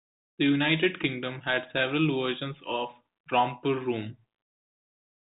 The United Kingdom had several versions of "Romper Room".